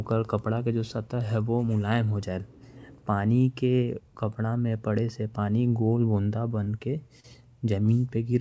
proof shower पर्दा